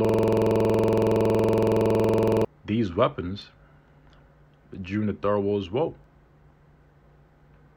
these weapons during the third World's woe,